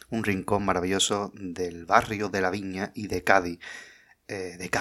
un rincón maravilloso del barrio de la Viña y de Cádiz, eh, de